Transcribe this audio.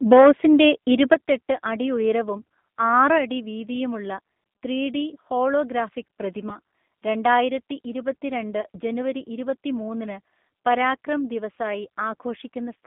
ബോസിന്റെ ഇരുപത്തെട്ട് അടി ഉയരവും ആറു അടി വീതിയുമുള്ള ത്രീ ഡി ഹോളോഗ്രാഫിക് പ്രതിമ രണ്ടായിരത്തിഇരുപത്തിരണ്ട് ജനുവരി ഇരുപത്തിമൂന്നിന് പരാക്രം ദിവസായി ആഘോഷിക്കുന്ന